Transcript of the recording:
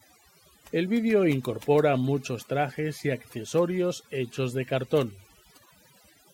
El vídeo incorpora muchos trajes y accesorios hechos de cartón.